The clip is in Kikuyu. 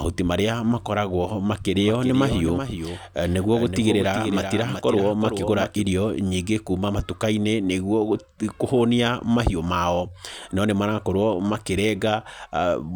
mahuti marĩa makoragwo makĩrĩo nĩ mahiũ, nĩguo gũtigĩrĩra, matirakorwo makĩgũra irio nyingĩ kuuma matuka-inĩ nĩguo kũhũnia mahiũ mao. No nĩ marakorwo makĩrenga